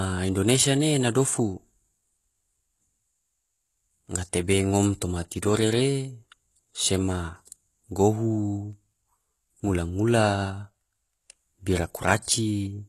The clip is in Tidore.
indonesia ne ena dofu, gatebe ngom toma tidore ne sema gohu, ngula ngula, bira kuraci,